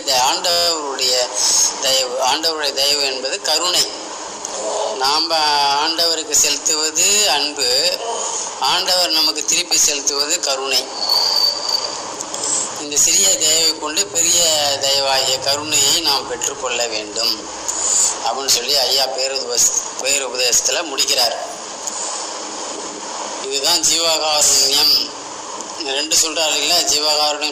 ஆண்டவருடைய தயவு ஆண்டவருடைய தயவு என்பது கருணை நாம் ஆண்டவருக்கு செலுத்துவது அன்பு ஆண்டவர் நமக்கு திருப்பி செலுத்துவது கருணை இந்த சிறிய தயவை கொண்டு பெரிய தயவாகிய கருணையை நாம் பெற்றுக்கொள்ள வேண்டும் அப்படின்னு சொல்லி ஐயா பேருபஸ் பேருபதேசத்தில் முடிக்கிறார் இதுதான் ஜீவகாருண்யம் ரெண்டு சொல்கிறார் இல்லைங்களா ஜீவகாருண்யம்